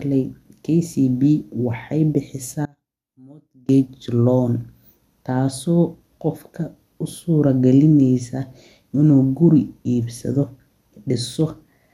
waxeey bixisa mid usuuro galineysa inuu guri iibsado.